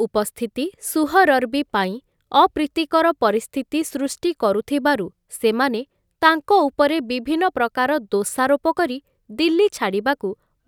ଉପସ୍ଥିତି ସୁହରର୍ବୀ ପାଇଁ ଅପ୍ରୀତିକର ପରିସ୍ଥିତି ସୃଷ୍ଟି କରୁଥିବାରୁ ସେମାନେ ତାଙ୍କ ଉପରେ ବିଭିନ୍ନ ପ୍ରକାର ଦୋଷାରୋପ କରି ଦିଲ୍ଲୀ ଛାଡ଼ିବାକୁ